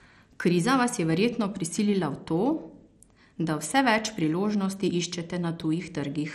Kriza vas je verjetno prisilila v to, da vse več priložnosti iščete na tujih trgih?